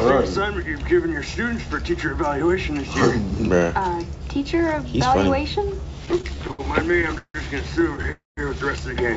What assignment you've given your students for teacher evaluation this year? Bruh. Uh, teacher evaluation? Don't mind me, I'm just gonna sit over here with the rest of the gang.